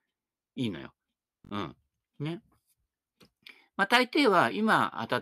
いいのよ。うん。ね。まあ、大抵は今当た